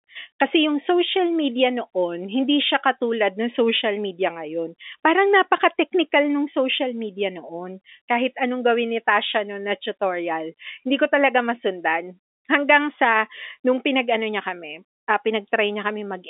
Kasi yung social media noon, hindi siya katulad ng social media ngayon. Parang napaka-technical nung social media noon. Kahit anong gawin ni Tasha noon na tutorial, hindi ko talaga masundan. Hanggang sa, nung pinag-ano niya kami, uh, pinag-try niya kami